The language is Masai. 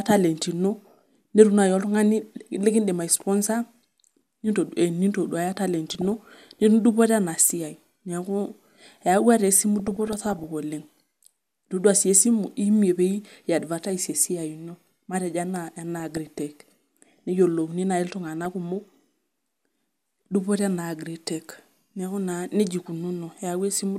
talent ino nitum naai oltungani likidim ai sponsor nintoduaya talent ino nitum dupoto ena siai. Neeku eyawua esimu dupoto sapuk oleng'. Todua sii esimu eeimie peyie iyas advertise esia ino. Matejo enaa Agri tech neyiolouni naai iltunganak kumok dupoto ena Agri tech. Neeku nejia eikununo, eyawua esimu